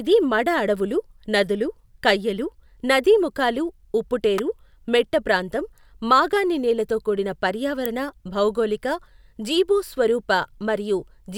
ఇది మడ అడవులు, నదులు, కయ్యలు, నదీముఖాలు, ఉప్పుటేఱు, మెట్ట ప్రాంతం, మాగాణినేలతో కూడిన పర్యావరణ, భౌగోళిక, జీభూస్వరూప మరియు